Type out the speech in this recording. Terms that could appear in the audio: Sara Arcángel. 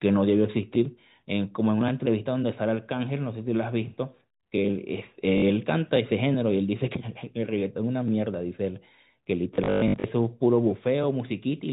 que no debe existir. En- como en una entrevista donde Sara Arcángel, no sé si lo has visto, que él, es, él canta ese género y él dice que el reggaetón es una mierda, dice él que literalmente eso es puro bufeo, musiquita y